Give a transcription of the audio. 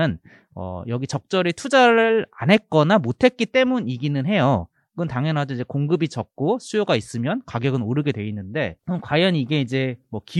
어, 여기 적절히 투자를 안 했거나 못했기 때문이기는 해요. 은 당연하죠. 이제 공급이 적고 수요가 있으면 가격은 오르게 돼 있는데 그럼 과연 이게 이제 뭐